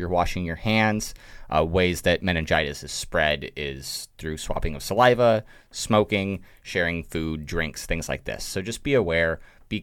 you're washing your hands. Uh, ways that meningitis is spread is through swapping of saliva, smoking, sharing food, drinks, things like this. So just be aware, be